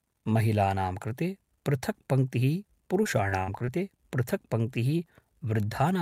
महिलानां कृते पृथक् पङ्क्तिः पुरुषाणां कृते पृथक् पङ्क्तिः वृद्धानां